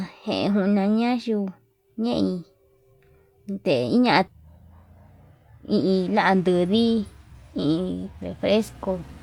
jeñuu ñaña yuu ñei ndei latuila hi i landudi, iin refresco